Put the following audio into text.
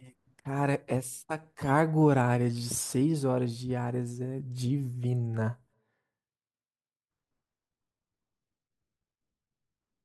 cara, essa carga horária de seis horas diárias é divina.